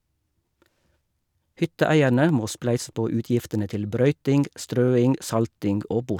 Hytteeierne må spleise på utgiftene til brøyting, strøing, salting og